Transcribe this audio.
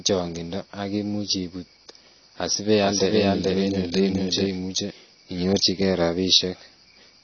chong'indo ak imuch ibut asibealde en ndonyo olemuche inyorchigee rapisiek